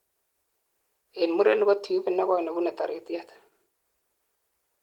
en murenik ko tubit negoi nebunei tarityet.